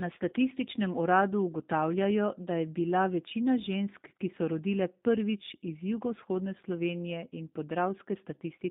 Na statističnem uradu ugotavljajo, da je bila večina žensk, ki so rodile prvič, iz jugovzhodne Slovenije in podravske statistične